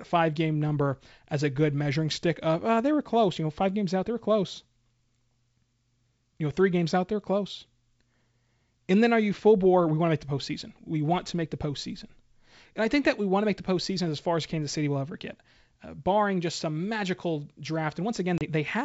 five game number as a good measuring stick of, uh, they were close. You know, five games out, they were close. You know, three games out, they're close. And then are you full bore? We want to make the postseason. We want to make the postseason. And I think that we want to make the postseason as far as Kansas City will ever get, uh, barring just some magical draft. And once again, they, they had